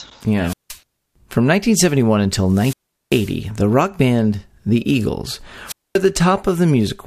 Yeah. From 1971 until the rock band The Eagles at the top of the music